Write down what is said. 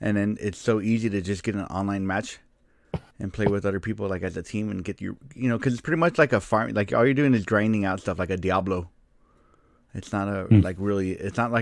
and then it's so easy to just get an online match and play with other people like as a team and get your you know because it's pretty much like a farm. Like all you're doing is grinding out stuff like a Diablo. It's not a mm. like really. It's not like